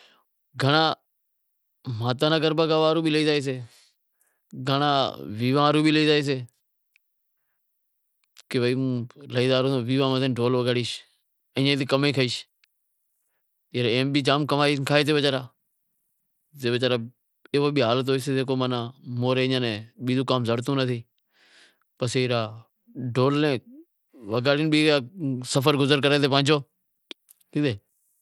گھنڑا ویواہ ہاروں بھی لئی زاشیں، ایم تھی کمائیش، ایم میں بھی جام کمائی تھئے تی وساراں ناں موڑیاں میں بیزو کام زڑتو نتھی، ایئے ماں بھی زام کمائی تھے تی، پسے ایئے را ڈھول سیں بھی سفر گزر کریں تا پانجو،